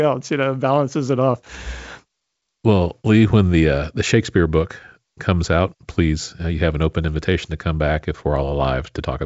else, you know, balances it off. Well, Lee, when the uh, the Shakespeare book comes out, please, uh, you have an open invitation to come back if we're all alive to talk